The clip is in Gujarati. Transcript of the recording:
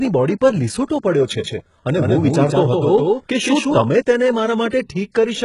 બોડી પર લીસોટો પડ્યો છે અને હું વિચારતો હતો કે શું તમે તેને મારા માટે ઠીક કરી